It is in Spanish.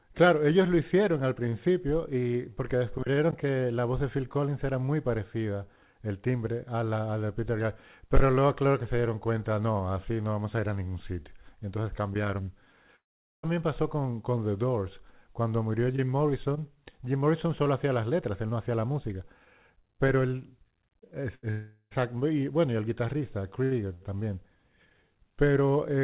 Claro, ellos lo hicieron al principio y porque descubrieron que la voz de Phil Collins era muy parecida, el timbre, a la, a la de Peter Gabriel. Pero luego, claro que se dieron cuenta, no, así no vamos a ir a ningún sitio. Y entonces cambiaron. también pasó con, con The Doors. Cuando murió Jim Morrison, Jim Morrison solo hacía las letras, él no hacía la música. Pero él, es, exact- exact- y bueno, y el guitarrista, Krieger también. Pero eh,